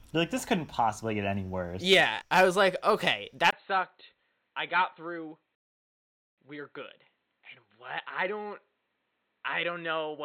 you're like, this couldn't possibly get any worse. Yeah, I was like, okay, that sucked. I got through. We're good. And what I don't, I don't know what